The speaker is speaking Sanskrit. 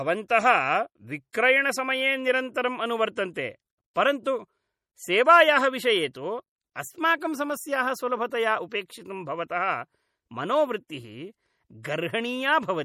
भवन्तः विक्रयणसमये निरन्तरम् अनुवर्तन्ते, परन्तु सेवायाः विषये तु अस्माकं समस्याः सुलभतया उपेक्षितुं भवतः मनोवृत्तिः गर्हणीया भवति।